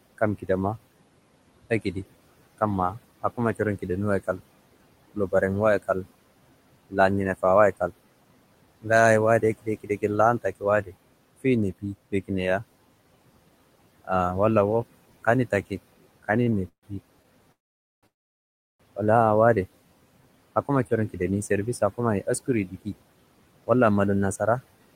kam kidama ekedi kam maa hakuma coron kidanimiwa kal, kulo baremawa kal, lan ñinefaawa kal ngayo wu adi ekedi ekedi ekedi wu adi fe nefi fe kineya, «hesitation » walla wu kani taki, kani nefi, walla wu adi hakuma coron kidani servis hakumaye eskirye diki walla malum nasara«